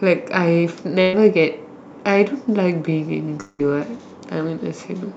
like I have never get I don't like being angry what I mean as you